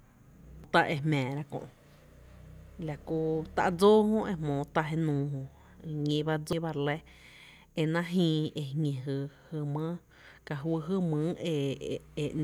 tá e jmⱥⱥra kö, la ku tá’ dsóó jö e jmóó tá jenuu jö. enɇɇ ñí ba dsóó e náá’ jïï e jñi jy mý ka juy jy mýyý e